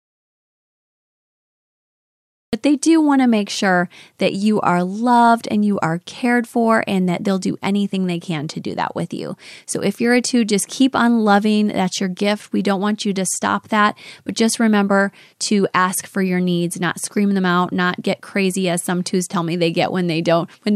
but they do want to make sure that you are loved and you are cared for and that they'll do anything they can to do that with you. So if you're a two, just keep on loving. That's your gift. We don't want you to stop that, but just remember to ask for your needs, not not scream them out, not get crazy as some twos tell me they get when they don't. When